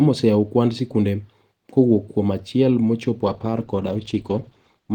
oseyao kwand sikundene kowuok kuom a chiel mochopo apar kod ochiko